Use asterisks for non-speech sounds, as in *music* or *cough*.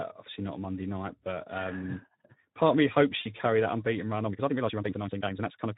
obviously not a Monday night, but um, *laughs* part of me hopes you carry that unbeaten run on because I didn't realise you were unbeaten for 19 games, and that's kind of